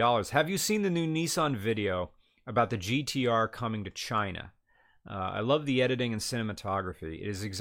dollars. Have you seen the new Nissan video about the GTR coming to China? Uh, I love the editing and cinematography. It is